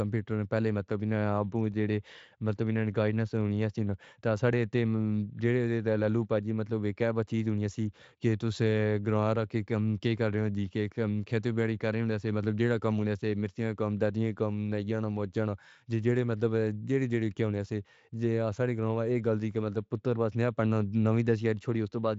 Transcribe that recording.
کمپیوٹر نے پہلے مطلب نہیں دیا۔ مطلب انہوں نے گائیڈنس نہیں دی تو ساڑے تے جو لالو پاجی مطلب ہیں کیا بات ہوتی ہے کہ تُسیں گراؤنڈ رکھ کے کیا کر رہے ہو؟ جی کہ کھیتوں بیاڑی کر رہے ہیں، مطلب جیسا کام ہو رہا ہے۔ دادی کا نام جانم آج جانا جو مطلب ہے جیسے ہمارے گاؤں میں یہ گل ہی کہتے ہیں کہ مطلب پتر بس نہ پڑھنا نہ دوسری چھوڑ دی اس کے بعد